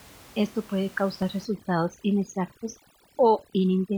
esto puede causar resultados inexactos o